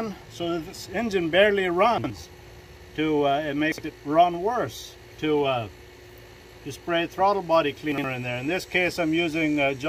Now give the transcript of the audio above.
so this engine barely runs. To uh, It makes it run worse to, uh, to spray throttle body cleaner in there. In this case, I'm using uh,